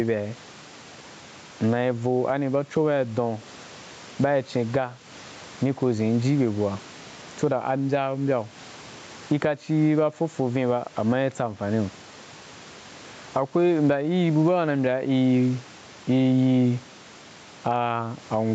byea ga m naī vo ani baco baa gi don baa a ki cin ga ni ko ʒen’u ji ki bye bua ga so that ambya ku mbayayo, i kaci ba fofo vinni amma i tsa amfanì iyo akwai u mba iri bu baa una mbya riyi, riyi angwa